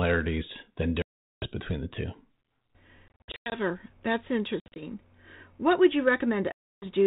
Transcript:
similarities than between the two. Trevor, that's interesting. What would you recommend do